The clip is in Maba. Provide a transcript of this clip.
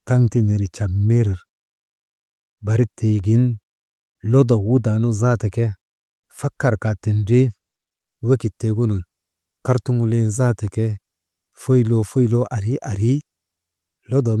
taŋ te neri cak mir, barik tiigin lodoo wudaa nu zaata ke, fakar kaa tindrii wekit tiigin kartuŋulin zaata ke, foyloo, foyloo, arii arii, lodoo